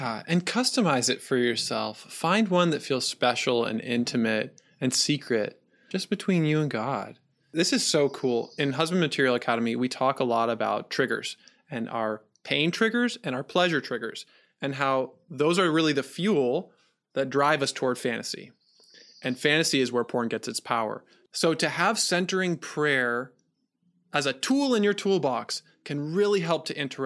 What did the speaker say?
And customize it for yourself. Find one that feels special and intimate and secret just between you and God. This is so cool. In Husband Material Academy, we talk a lot about triggers and our pain triggers and our pleasure triggers and how those are really the fuel that drive us toward fantasy. And fantasy is where porn gets its power. So to have centering prayer as a tool in your toolbox can really help to interrupt